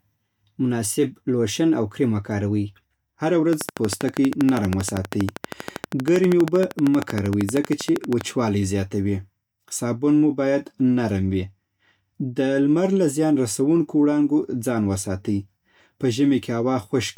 مناسب لوشن او کریم وکاروئ. هره ورځ پوستکی نرم وساتئ. ګرمې اوبه مه کاروئ، ځکه چې وچوالی زیاتوي. صابون مو باید نرم وي. د لمر له زیان رسوونکو وړانګو ځان وساتئ. په ژمي کې هوا خشکه